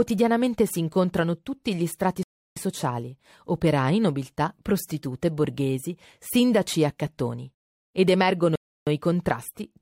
quotidianamente si incontrano tutti gli strati sociali, operai, nobiltà, prostitute, borghesi, sindaci e accattoni, ed emergono i contrasti